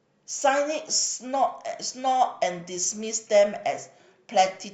cynics snort and dismiss them as